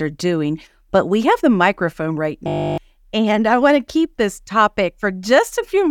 are doing, but we have the microphone right now. And I want to keep this topic for just a few